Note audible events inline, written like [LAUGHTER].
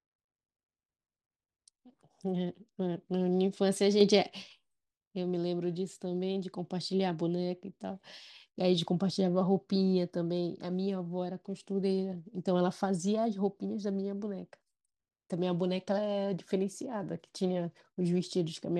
[LAUGHS] Na na infância a gente é Eu me lembro disso também, de compartilhar boneca e tal. E aí, de compartilhava roupinha também. A minha avó era costureira, então ela fazia as roupinhas da minha boneca. Também a boneca ela é diferenciada, que tinha os vestidos que a minha